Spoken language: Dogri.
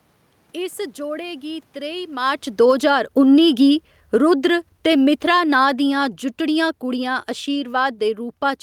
इस जोड़े गी त्रेई मार्च दो ज्हार उन्नी गी रुद्र ते मिथरा नांऽ दियां जुटड़ियां कुड़ियां अशीर्वाद दे रूपा च